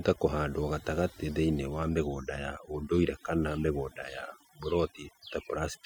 kũhandwo matamati thĩinĩ wa mĩgũnda ya ũndũire kana mĩgũnda ya kũruga ta buracitaki.